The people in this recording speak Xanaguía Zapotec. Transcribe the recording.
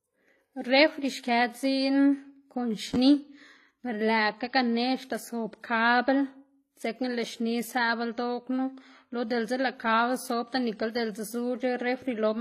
refri xkë dziꞌn kon xni per lëꞌkga ganeꞌc̲h̲da zob kabl dzekna lëꞌ xni zëꞌb ldoꞌ knu, lo diꞌltse lëꞌ kabl zobda nikl diꞌltse zuc̲h̲e refri loma